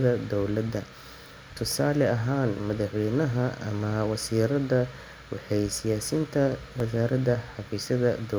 dowladda. Tusaale ahaan, madaxweynaha ama wasiirrada waxay si